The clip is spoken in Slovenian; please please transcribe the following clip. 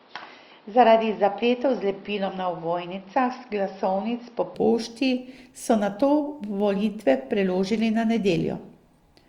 Zaradi zapletov z lepilom na ovojnicah glasovnic po pošti so nato volitve preložili na nedeljo.